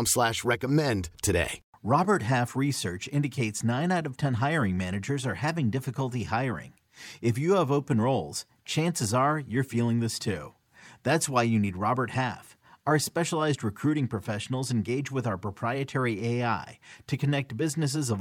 slash recommend today. Robert Half research indicates 9 out of 10 hiring managers are having difficulty hiring. If you have open roles, chances are you're feeling this too. That's why you need Robert Half. Our specialized recruiting professionals engage with our proprietary AI to connect businesses of